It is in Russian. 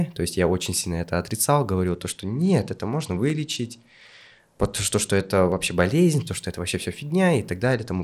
то есть я очень сильно это отрицал, говорил то, что нет, это можно вылечить, вот то, что это вообще болезнь, то, что это вообще все фигня и так далее и тому